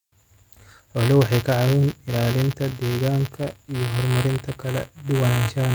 Xooluhu waxay ka caawiyaan ilaalinta deegaanka iyo horumarinta kala duwanaanshaha